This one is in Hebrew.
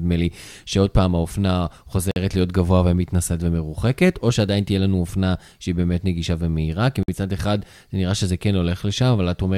נדמה לי, שעוד פעם האופנה חוזרת להיות גבוה ומתנשאת ומרוחקת, או שעדיין תהיה לנו אופנה שהיא באמת נגישה ומהירה, כי מצד אחד זה נראה שזה כן הולך לשם, אבל את